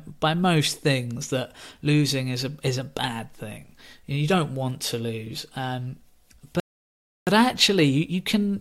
by most things that losing is a is a bad thing. You don't want to lose, um, but actually, you, you can